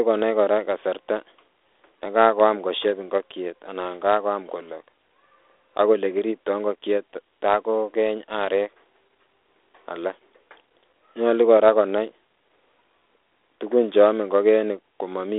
konai kora kasarta yekakoyam koshep ngokiet anan kakoyam kolok ak olekiriptoo ngokiet tai kokeeny arek alak nyolu kora konai tugun cheome ngokenik komomiten